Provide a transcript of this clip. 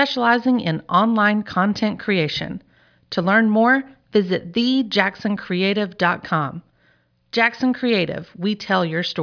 specializing in online content creation. To learn more, visit thejacksoncreative.com. Jackson Creative, we tell your